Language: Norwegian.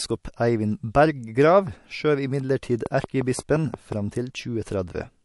Eivind Berggrav skjøv imidlertid erkebispen fram til 2030.